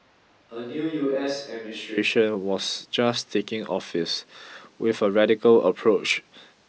a new U S administration was just taking office with a radical approach